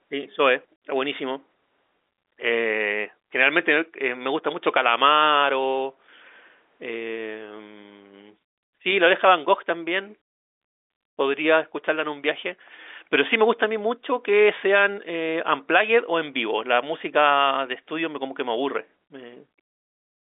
Sí, Zoe, está buenísimo. Eh, generalmente eh, me gusta mucho Calamaro. eh, sí, La Oreja de Van Gogh también. Podría escucharla en un viaje. Pero sí me gusta a mí mucho que sean eh, unplugged o en vivo. La música de estudio me como que me aburre. Me-